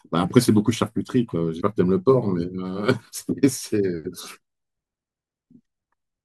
bah, après, c'est beaucoup de charcuterie, quoi. J'espère que t'aimes le porc, mais euh, c'est. c'est-